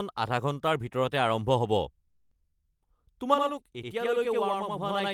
আধা ঘণ্টাৰ ভিতৰতে আৰম্ভ হ'ব। তোমালোক এতিয়ালৈকে ৱাৰ্ম আপ হোৱা নাই কিয়?